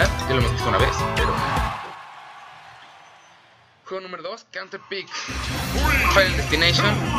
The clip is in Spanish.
ya lo hemos visto una vez, pero Juego número 2, Counter pick Final Destination.